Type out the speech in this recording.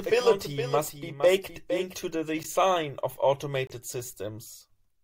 Accountability must be baked into the design of automated systems.